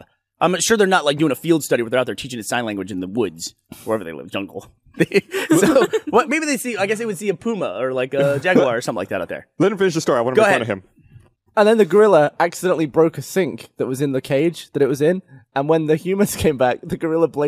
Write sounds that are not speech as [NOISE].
I'm sure they're not like doing a field study where they're out there teaching it sign language in the woods, wherever they live, jungle. [LAUGHS] so [LAUGHS] what? Maybe they see. I guess they would see a puma or like a [LAUGHS] jaguar or something like that out there. Let him finish the story. I want to Go make fun of him. And then the gorilla accidentally broke a sink that was in the cage that it was in. And when the humans came back, the gorilla blamed